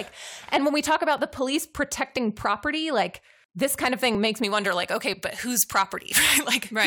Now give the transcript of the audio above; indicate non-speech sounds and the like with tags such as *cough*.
Like, and when we talk about the police protecting property, like this kind of thing makes me wonder, like, okay, but whose property? *laughs* Right? like, right.